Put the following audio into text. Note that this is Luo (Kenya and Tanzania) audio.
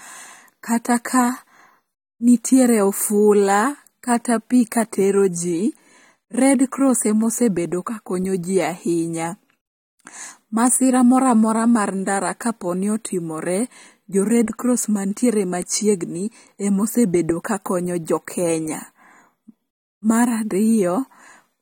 kata ka nitiere ofula kata pi katero ji, red cross emosebedo ka konyo ji ahinya. Masira moro amora mar ndara kapo ni otimore jo red cross mantiere machiegni emosebedo ka konyo jokenya. Mar ariyo,